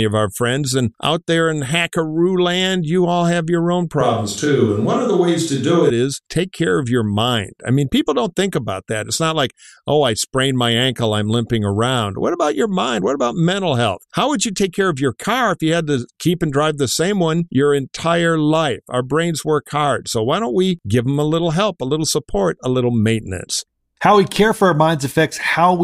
of our friends. And out there in hackaroo land, you all have your own problems too. And one of the ways to do it is take care of your mind. I mean, people don't think about that. It's not like, oh, I sprained my ankle, I'm limping around. What about your mind? What about mental health? How would you take care of your car if you had to keep and drive the same one your entire life? Our brains work hard. So why don't we give them a little help, a little support, a little maintenance? How we care for our minds affects how